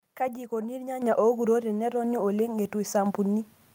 Kaji eikoni irnyanya ookuto tenetoni oleng eitu isampuni.